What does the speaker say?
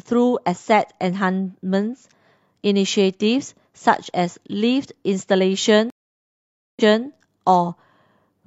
through asset enhancements initiatives such as lift installation or